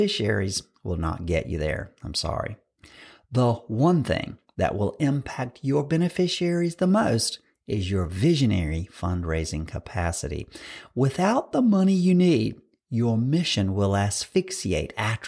beneficiaries will not get you there. I'm sorry. The one thing that will impact your beneficiaries the most is your visionary fundraising capacity. Without the money you need, your mission will asphyxiate